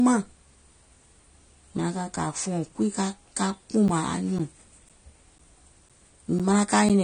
manaŋ ka kà fùɔ̀ŋ kui ka kpùùmàŋ anyùùŋ. Mìŋ manaŋ ka nyɛ̀nɛ̀ŋ